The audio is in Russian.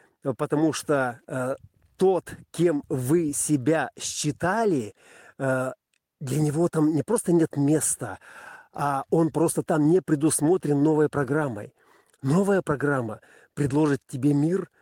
потому что тот, кем вы себя считали, для него там не просто нет места, а он просто там не предусмотрен новой программой. Новая программа предложит тебе мир,